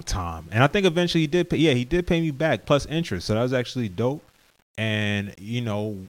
time, and I think eventually he did. Pay, yeah, he did pay me back plus interest, so that was actually dope. And you know